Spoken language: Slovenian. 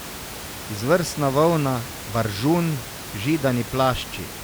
Izvrstna volna, baržun, židani plašči.